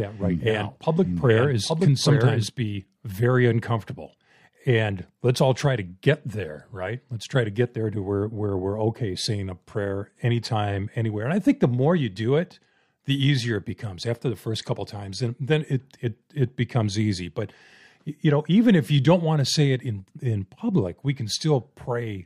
that right now. Mm. And public prayer is, can sometimes be very uncomfortable and let's all try to get there right let's try to get there to where, where we're okay saying a prayer anytime anywhere and i think the more you do it the easier it becomes after the first couple times and then it it it becomes easy but you know even if you don't want to say it in in public we can still pray